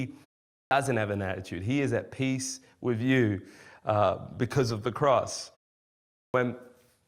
he doesn't have an attitude. He is at peace with you uh, because of the cross. You when,